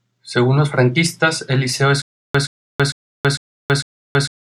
Según los franquistas, el Liceo